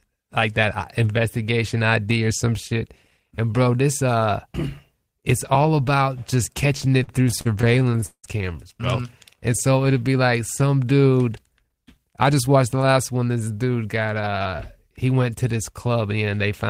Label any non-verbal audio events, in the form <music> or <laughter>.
like that uh, investigation ID or some shit. And bro, this uh, <clears throat> it's all about just catching it through surveillance cameras, bro. Mm-hmm. And so it'll be like some dude I just watched the last one. This dude got uh he went to this club and they found